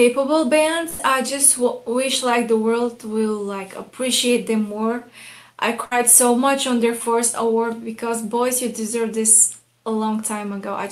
capable bands i just wish like the world will like appreciate them more i cried so much on their first award because boys you deserve this a long time ago i